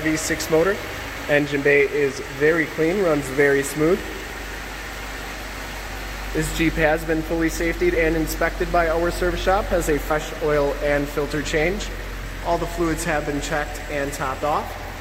V6 motor. Engine bay is very clean, runs very smooth. This Jeep has been fully safetied and inspected by our service shop, has a fresh oil and filter change. All the fluids have been checked and topped off.